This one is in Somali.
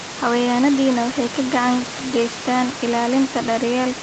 Xayawaanadani waxay gacan ka geystaan ??ilaalinta daryeelka